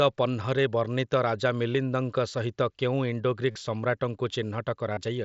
ମିଲିଂଦପନ୍‌ହରେ ବର୍ଣ୍ଣିତ ରାଜା ମିଲିନ୍ଦଙ୍କ ସହିତ କେଉଁ ଇଣ୍ଡୋଗ୍ରୀକ୍ ସମ୍ରାଟଙ୍କୁ ଚିହ୍ନଟ କରାଯାଇଅଛି?